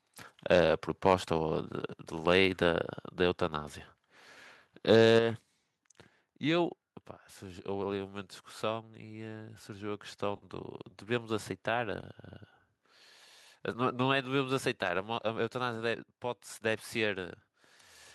a proposta ou de, de lei da, da eutanásia. Ah, E eu, opá, surgi- houve ali uma discussão e ah, surgiu a questão do devemos aceitar a- a- não, não é devemos aceitar, a, mo- a eutanásia deve, pode, deve ser